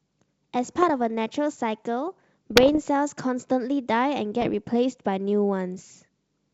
as part of a natural cycle brain cells constantly die and get replaced by new ones